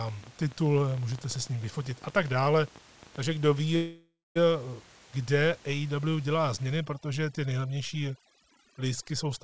vám titul, můžete se s ním vyfotit a tak dále. Takže kdo ví, eh, kde AEW dělá změny, protože ty nejlevnější lístky jsou stále velice